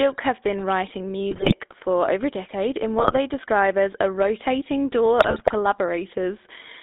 Jilk have been writing music for over a decade in what they describe as a rotating door of collaborators